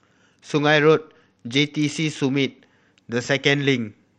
Sungei Road J T C Summit The Second Link